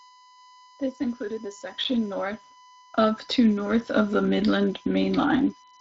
This included the section north of to north of the Midland Main Line.